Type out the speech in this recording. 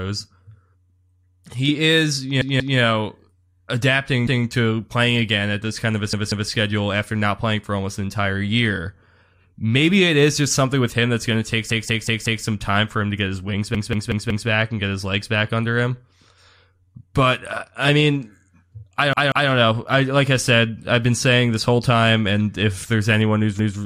Rose. He is, you know, adapting to playing again at this kind of a schedule after not playing for almost an entire year. Maybe it is just something with him that's going to take some time for him to get his wings back and get his legs back under him. But uh, I mean, I don't know. I like I said, I've been saying this whole time, and if there's anyone who's